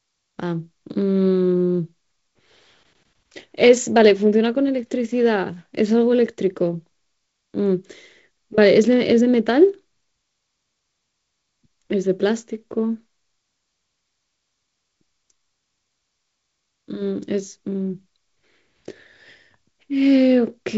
Ah. mm, es, vale, funciona con electricidad. Es algo eléctrico. Mm, Vale, ¿es de, es de metal? ¿Es de plástico? Mm, es... mm, eh, ok.